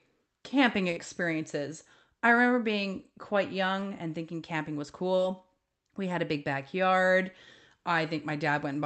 camping experiences. I remember being quite young and thinking camping was cool. We had a big backyard. I think my dad went and